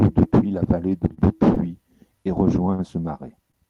depuis la vallée de Beaupuits et rejoint ce marais.